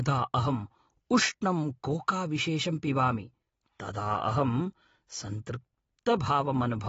यदा अहम् उष्णं कोकाविशेषं पिबामि तदा अहम् सन्तृप्तभावम्